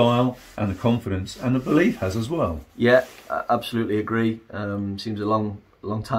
style and the confidence and the belief has as well. Yeah, I absolutely agree. Um, seems a long a long time